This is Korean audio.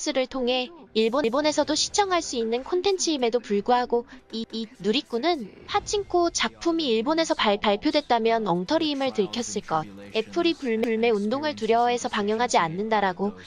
통해 일본에서도 시청할 수 있는 콘텐츠임에도 불구하고 이 누리꾼은 파친코 작품이 일본에서 발표됐다면 엉터리임을 들켰을 것, 애플이 불매 운동을 두려워해서 방영하지 않는다라고